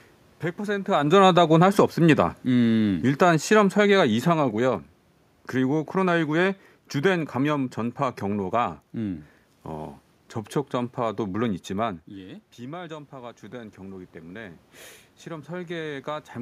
100% 안전하다고는 할 수 없습니다. 음. 일단 실험 설계가 이상하고요. 그리고 코로나19의 주된 감염 전파 경로가 음. 어, 접촉 전파도 물론 있지만 예? 비말 전파가 주된 경로이기 때문에 실험 설계가